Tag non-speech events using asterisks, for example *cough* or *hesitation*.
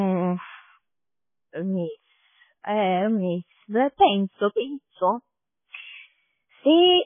*hesitation* eh ni, penso che uso, se